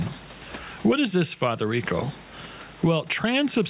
What is this, Father Rico? Well,